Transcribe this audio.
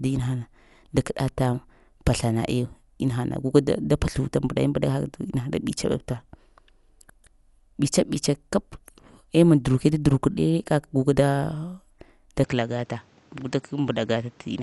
da inahan da kɗata pəslana əwe inahana gu ka da da pəsluta mbəɗay-mbəɗey hr ɓəst-ɗapta bəst-ɓəstka kap əah mandroke da drokɗe kak guka da da kla gata guka mbɗagata ts